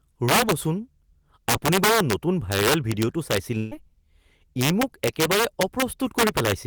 ৰ'বচোন, আপুনি বাৰু নতুন ভাইৰেল ভিডিঅ'টো চাইছিলনে? ই মোক একেবাৰে অপ্ৰস্তুত কৰি পেলাইছিল!